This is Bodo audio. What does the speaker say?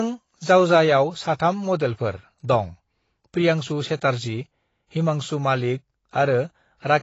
जावजायाव साथाम मडेलफोर दं: प्रियांशु चेटार्जी, हिमांशु मालिक आरो